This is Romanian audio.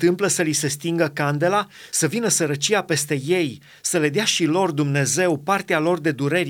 întâmplă să li se stingă candela, să vină sărăcia peste ei, să le dea și lor Dumnezeu partea lor de dureri